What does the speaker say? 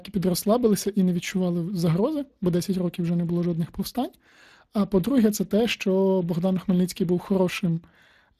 підрослабилися і не відчували загрози, бо 10 років вже не було жодних повстань. А по-друге, це те, що Богдан Хмельницький був хорошим